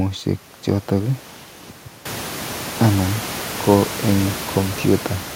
simoishe choton anan ko eng kompyuta